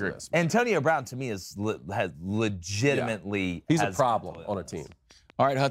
agree. List. Antonio Brown to me is le, has legitimately. Yeah. He's has a problem on a team. All right, Hudson